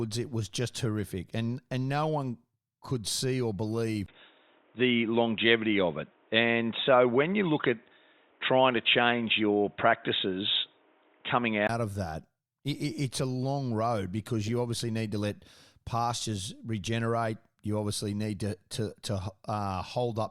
woods, it was just horrific, and and no one could see or believe the longevity of it. And so when you look at trying to change your practices coming out of that, it's a long road because you obviously need to let pastures regenerate, you obviously need to to, to uh, hold up